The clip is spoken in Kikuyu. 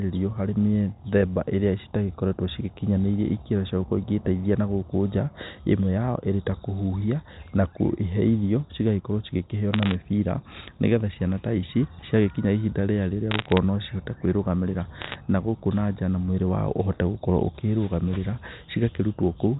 harĩ mĩthemba ĩrĩa citagĩkoretwo cigĩkinyanĩirie ikĩro cia gũkorwa igĩteithia nagũkũ nja, ĩmwe yao ikĩrĩ kũhuhia na kwĩhe irio, cigagĩkorwo cigĩkĩheo na mĩbira, nĩgetha ciana ta ici ciagĩkinya ihinda rĩega rĩagũkorwo no cihote kwĩrũgamĩrĩra nagũkũ nanja na mwĩrĩ wao ũhote gũkorwo ũkĩrũgamĩrĩra, cigakĩrutwo kũu